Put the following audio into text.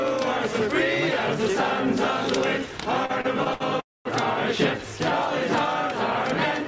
are so free as the sons of the wind, heart of all our ships, always heart our men,